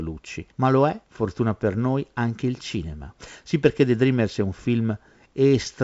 Bertolucci, ma lo è, fortuna per noi, anche il cinema. Sì, perché The Dreamers è un film